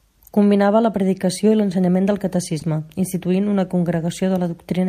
Combinava la predicació i l'ensenyament del catecisme, instituint una Congregació de la Doctrina